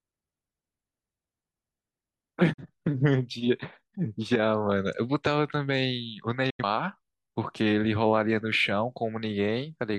De- Já, mano. Eu botava também o Neymar, porque ele rolaria no chão como ninguém, tá